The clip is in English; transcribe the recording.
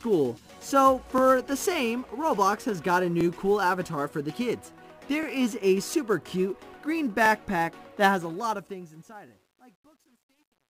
school, so for the same, Roblox has got a new cool avatar for the kids. There is a super cute green backpack that has a lot of things inside it, like books and stationery.